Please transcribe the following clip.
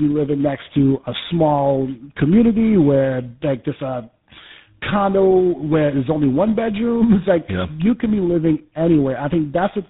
be living next to a small community where like this uh condo where there's only one bedroom. It's like yeah. you can be living anywhere. I think that's the